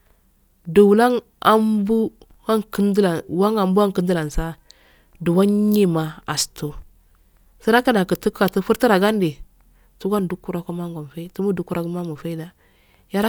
daulan ambu anla ndilan wan ambukindulanga duwanyema astoh siralakada ki kati furfuragandii wandu furatu du wandu kura mangofei tundu mandoferd